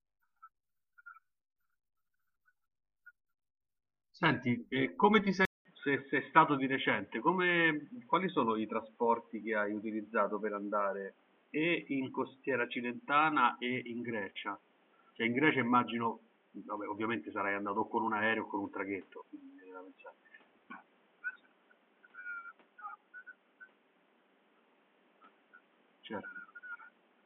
Senti, eh, come ti sei, se sei stato di recente, come- quali sono i trasporti che hai utilizzato per andare e in costiera cilentana e in Grecia? Cioè in Grecia immagino, vabbè, ovviamente sarai andato con un aereo o con un traghetto, quindi mi viene da pensare. Certo,